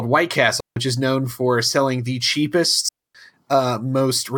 White Castle, which is known for selling the cheapest uh, most